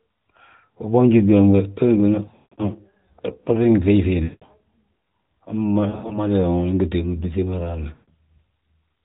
Uboonji byooŋ be, wee gí yaa unan, riŋi fiiñi fiindi ma, hamma umada yaa unan giti gisib ma raanan.